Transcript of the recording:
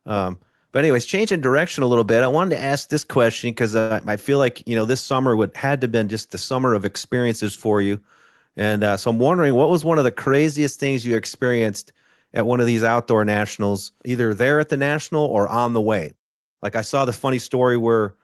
Um, but anyways, changing direction a little bit, I wanted to ask this question because I, I, feel like you know this summer would had to been just the summer of experiences for you, and uh, so I'm wondering what was one of the craziest things you experienced at one of these outdoor nationals, either there at the national or on the way. Like I saw the funny story where